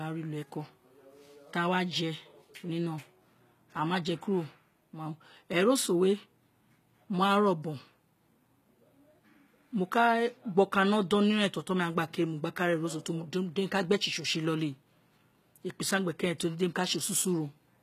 re ulieko ti a wa je ninoron, aghan ma je kuro, eroso we mo me re obon, ugbo kan ni odon ni ti oton ghan gba kere, owun wo gba ka ra eroso, di mo ka gbe esi so si si inoli, ekpo-isague keren, iteri di emi ka se osusu ro